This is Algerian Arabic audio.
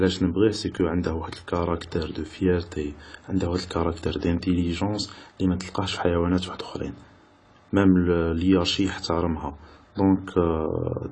علاش نبغيه باسكو عنده واحد الكاراتير دو فيارتي عنده واحد الكاراتير دانتيليجونس لي ماتلقاهش في حيوانات وحدوخرين مام ليارشي يحترمها دونك